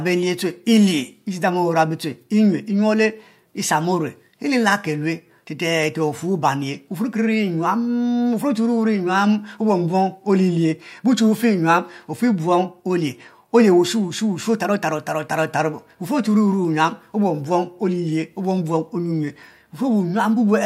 belie elie echi zang mom abe beh mabe tue nyuen, iyuonle isam ome ililal kelue te te te wufuor wubaniye wufuor wunki nyi nyuam obunbuong olie bu che wufe nyam ofibuong olie olie wushu wushu wushu otano otano taro taro taro wufuro abu wui wui wu nyuam obuong buong ony nyue